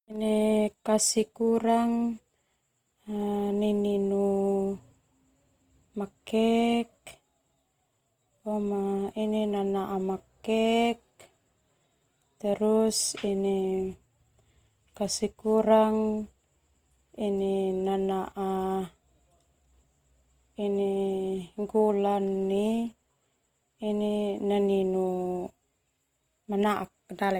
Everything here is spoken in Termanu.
Ini kasih kurang nininu makek boma nanaak makek boma terus ini kasih kurang ini nanaa ini gula nai nininu manaak ka dale.